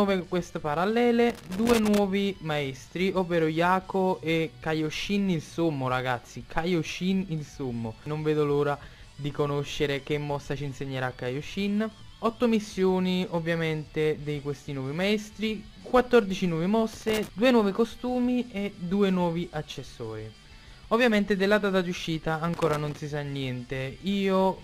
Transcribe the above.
nuove quest parallele, 2 nuovi maestri, ovvero Yako e Kaioshin il Sommo ragazzi, Kaioshin il Sommo. Non vedo l'ora di conoscere che mossa ci insegnerà Kaioshin. 8 missioni ovviamente di questi nuovi maestri, 14 nuove mosse, 2 nuovi costumi e 2 nuovi accessori. Ovviamente della data di uscita ancora non si sa niente, io